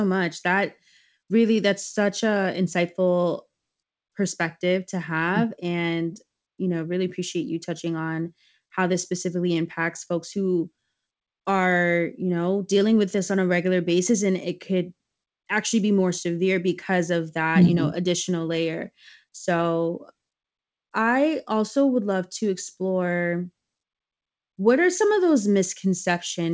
much. That really that's such a insightful perspective to mm. have and you know, really appreciate you touching on how this specifically impacts folks who are, you know, dealing with this on a regular basis and it could actually be more severe because of that, mm-hmm. you know, mm-hmm. additional layer. So I also would love to explore what are some of those misconceptions